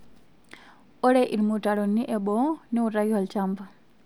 ore irmutaroni eboo niutaki olchamba